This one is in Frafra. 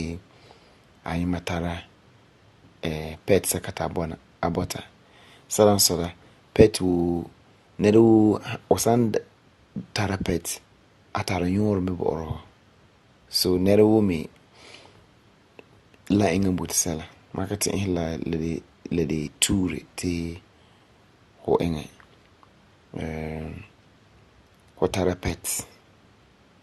ayima tara pet sɛka ti a bɔna bɔta. So, nɛra woo mi la iŋɛ n boti sɛla, ma ka ti'isɛ ti la de tuure ti fu iŋɛ fu tara pet.